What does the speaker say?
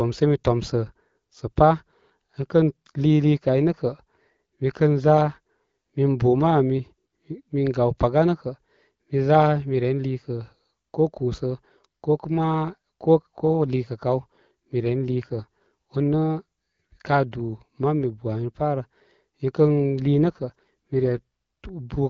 tomsimi tomsə sə pá mi kən liilikə ai nə kə mikən za min bu mam ami, min gaw paga nə kə miza mi ren liikə ko kúsə ko kuma ko liikə kaw mi ren liikə urnə ka dú mam mi bú ami parə mi kən lii nə kə mi re bukə